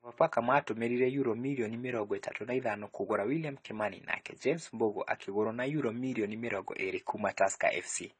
Sofapaka matũmĩrire yurũ mirioni mĩrongo ĩtatũ na ithano kũgura William Kĩmani, nake James Mbũgua akĩgũrwo na yurũ mirioni mĩrongo ĩrĩ kuma Tusker Fc